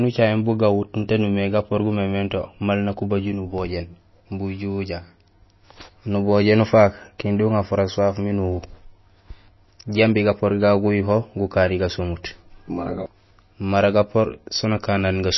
néni ucaméén béjoow gawu tiin taan umimé gapoor gu mémééŋ to ùmaal nak ubajul nubojéén imbi uju uwu jak, nubojéén ufak kindi uŋa furaas fafu miin uwu jambi gapoor gagu guyuho gukani gasomut mara gapoor sin akaan aan